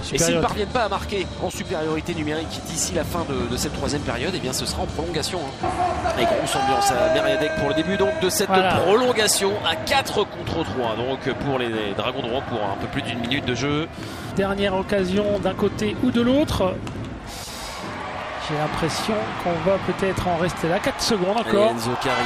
Et s'ils ne parviennent pas à marquer en supériorité numérique d'ici la fin de, cette troisième période, eh bien ce sera en prolongation. Hein. Avec grosse ambiance à Meriadec pour le début donc de cette prolongation à 4 contre 3. Donc pour les, Dragons de pour un peu plus d'une minute de jeu. Dernière occasion d'un côté ou de l'autre. J'ai l'impression qu'on va peut-être en rester là. 4 secondes encore. Enzo qui